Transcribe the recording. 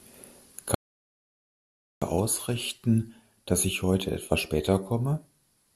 ausrichten, dass ich heute etwas später komme?